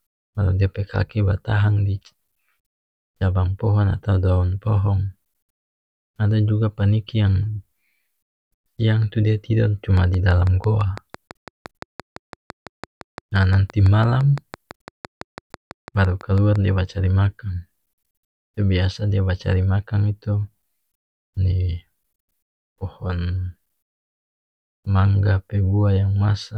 baru dia pe kaki batahang di cabang pohong atau daun pohong ada juga paniki yang siang itu dia tidor cuma didalam goa nah nanti malam baru kaluar dia ba cari makang itu biasa dia ba cari makang itu di pohon mangga pe buah yang masa.